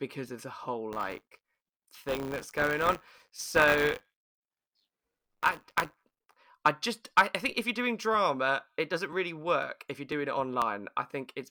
because of the whole like thing that's going on. So I I I just I, I, think if you're doing drama, it doesn't really work if you're doing it online. I think it's